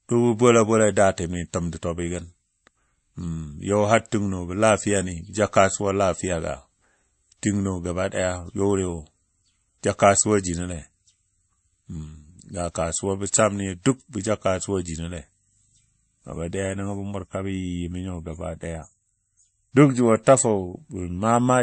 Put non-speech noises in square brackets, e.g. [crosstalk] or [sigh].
duk bə bola bolai daatini nən təm dutɔbi gən [hesitation] yɔ har tingno bə lafiyani bə ja kasuwa lafiya ka, tingno gaba daya bə yɔle wo, bə ja kasuwa jinole [hesitation] ga kasuwa bə cham ni duk bə ja kasuwa jinole gaba ɗaya nəngɔ bə mʊrka bə yɨ yɨmo nyo gaba ɗaya. Duk jʊ a ta fou mə maa